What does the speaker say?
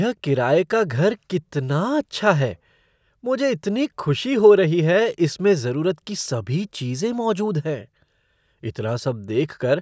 यह किराये का घर कितना अच्छा है! मुझे इतनी खुशी हो रही है इसमें ज़रूरत की सभी चीज़ें मौजूद हैं। इतना सब देखकर